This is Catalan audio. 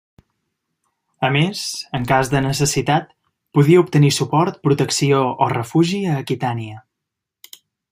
A més, en cas de necessitat, podia obtenir suport, protecció o refugi a Aquitània.